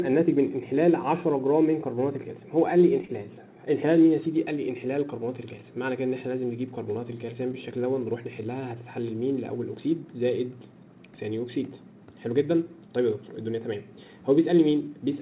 الناتج من انحلال 10 جرام من كربونات الكالسيوم هو قال لي انحلال انحلال مين يا سيدي قال لي انحلال كربونات الكالسيوم معنى كده ان احنا لازم نجيب كربونات الكالسيوم بالشكل ده ونروح نحلها هتتحلل مين لأول أكسيد زائد ثاني أكسيد حلو جدا طيب يا دكتور الدنيا تمام هو بيسألني مين